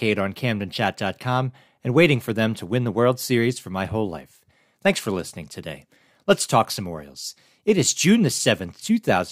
on CamdenChat.com and waiting for them to win the World Series for my whole life. Thanks for listening today. Let's talk some Orioles. It is June the 7th,